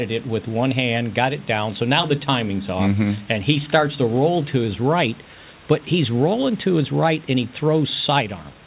it with one hand, got it down. So now the timing's off, mm-hmm. and he starts to roll to his right, but he's rolling to his right and he throws sidearm.